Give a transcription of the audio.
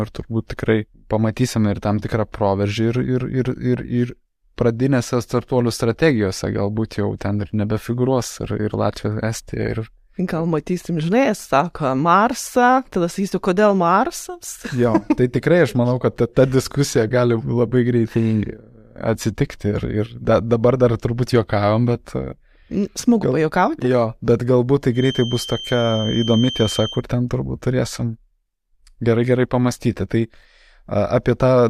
ir turbūt tikrai pamatysime ir tam tikrą proveržį ir, ir, ir, ir, ir pradinėse startuolių strategijose galbūt jau ten ir nebefigūruos ir, ir Latvija, Estija, ir Gal matysim, žinai, sako Marsą, tada sakysiu, kodėl Marsas. jo, tai tikrai aš manau, kad ta, ta diskusija gali labai greitai atsitikti ir, ir da, dabar dar turbūt juokavom, bet... Smagu gal, juokauti. Jo, bet galbūt tai greitai bus tokia įdomi tiesa, kur ten turbūt turėsim gerai gerai pamastyti. Tai apie tą